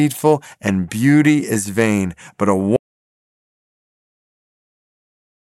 deceitful and beauty is vain, but a woman praised.